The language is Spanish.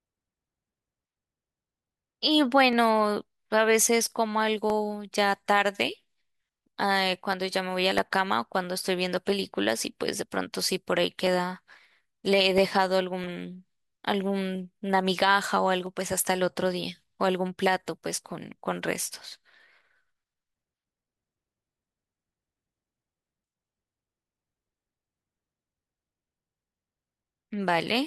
Y bueno, a veces como algo ya tarde, eh, cuando ya me voy a la cama o cuando estoy viendo películas y pues de pronto sí por ahí queda, le he dejado algún, alguna migaja o algo pues hasta el otro día o algún plato pues con, con restos. Vale.